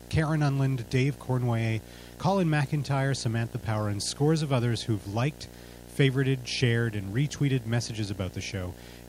Karen Unland, Dave Cournoyer, Colin McIntyre, Samantha Power, and scores of others who've liked, favorited, shared, and retweeted messages about the show,